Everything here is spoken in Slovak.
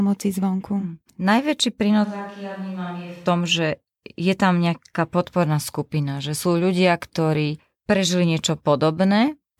pomoci zvonku? Mm. Najväčší prínos, aký ja vnímam, je v tom, že je tam nejaká podporná skupina, že sú ľudia, ktorí prežili niečo podobné,